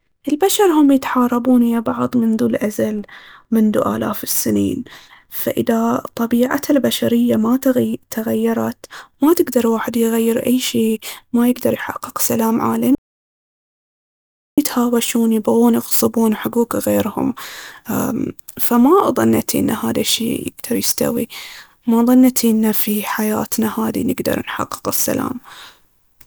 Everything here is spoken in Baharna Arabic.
البشر هم يتحاربون ويا بعض منذ الأزل، منذ آلاف السنين. فإذا طبيعة البشرية ما تغيرت، ما تقدر الواحد يغير أي شي، ما يقدر يحقق سلام عالمي يتهاوشون، يبغون يغصبون حقوق غيرهم. فما ضنتي ان هاذا الشي يستوي، ما ضنتي ان في حياتنا هاذي نقدر نحقق السلام.